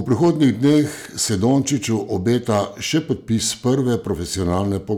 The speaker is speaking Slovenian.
prihodnjih dneh se Dončiću obeta še podpis prve profesionalne